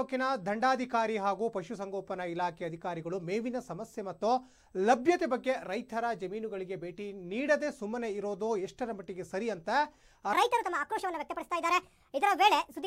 ತಾಲೂಕಿನ ದಂಡಾಧಿಕಾರಿ ಹಾಗೂ ಪಶುಸಂಗೋಪನಾ ಇಲಾಖೆ ಅಧಿಕಾರಿಗಳು ಮೇವಿನ ಸಮಸ್ಯೆ ಮತ್ತು ಲಭ್ಯತೆ ಬಗ್ಗೆ ರೈತರ ಜಮೀನುಗಳಿಗೆ ಭೇಟಿ ನೀಡದೆ ಸುಮ್ಮನೆ ಇರೋದು ಎಷ್ಟರ ಮಟ್ಟಿಗೆ ಸರಿ ಅಂತ ರೈತರು ತಮ್ಮ ಆಕ್ರೋಶವನ್ನು ವ್ಯಕ್ತಪಡಿಸ್ತಾ ಇದ್ದಾರೆ ಇದರ ವೇಳೆ